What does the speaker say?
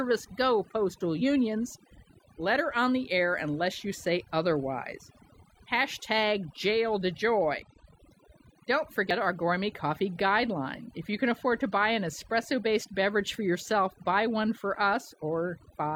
Service Go Postal Unions letter on the air unless you say otherwise. Hashtag jail to joy. Don't forget our gourmet coffee guideline. If you can afford to buy an espresso based beverage for yourself, buy one for us or